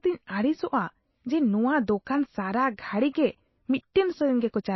ᱠᱟᱛᱮᱧ ᱟᱹᱲᱤᱥᱚᱜᱼᱟ ᱡᱮ ᱱᱚᱣᱟ ᱫᱚᱠᱟᱱ ᱥᱟᱨᱟᱼᱜᱷᱟᱹᱲᱤ ᱜᱮ ᱢᱤᱫᱛᱟᱝ ᱥᱮᱨᱮᱧ ᱜᱮᱠᱚ